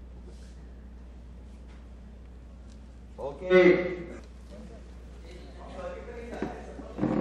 okay